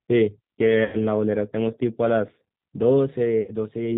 sí, que en la bolera tenemos tipo a las 12, 12 y...